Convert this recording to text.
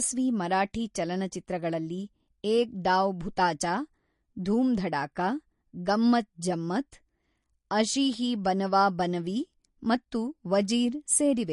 ಯಶಸ್ವಿ ಮರಾಠಿ ಚಲನಚಿತ್ರಗಳಲ್ಲಿ ಏಕ್ ಡಾವ್ ಭುತಾಚಾ, ಧೂಮ್ ಧಡಾಕಾ, ಗಮ್ಮತ್ ಜಮ್ಮತ್, ಅಶೀ ಹೀ ಬನವಾ ಬನವೀ ಮತ್ತು ವಜೀರ್ ಸೇರಿವೆ.